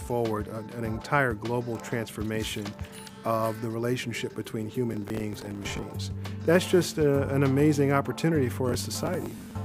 forward a, an entire global transformation of the relationship between human beings and machines. That's just a, an amazing opportunity for a society